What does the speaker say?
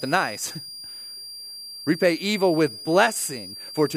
nice. Repay evil with blessing, for to